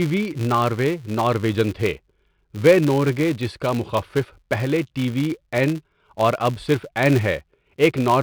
وی Norway Norwegian تھے وے نورگے جس کا مخفف پہلے ٹی ۄی این اور اب صرف این ہے ایک